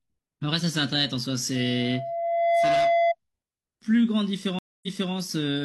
Après, ça, c'est Internet en soi. C'est, c'est la plus grande différence